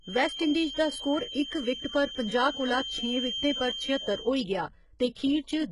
West Indies दा score इक wicket पर पंजाह्‌ कोला छें विकटें पर छअत्तर होई गेआ ते खीर च